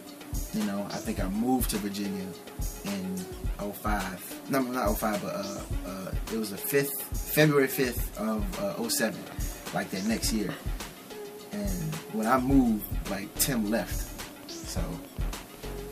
you know, I think I moved to Virginia in 05. No, not 05, but uh, uh, it was the 5th, February 5th of uh, 07, like that next year. And when I moved, like Tim left. So